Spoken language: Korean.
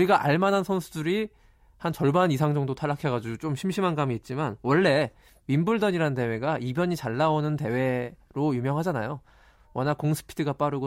우리가 알만한 선수들이 한 절반 이상 정도 탈락해가지고 좀 심심한 감이 있지만 원래 윈블던이라는 대회가 이변이 잘 나오는 대회로 유명하잖아요. 워낙 공 스피드가 빠르고